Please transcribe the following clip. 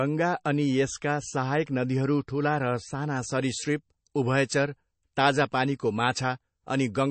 गङ्गा अनि यसका सहायक नदीहरू ठुला र साना सरीसृप, उभयचर, ताजा पानीको माछा अनि